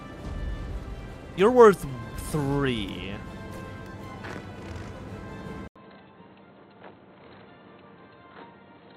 You're worth three.